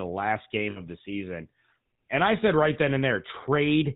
the last game of the season. And I said right then and there, trade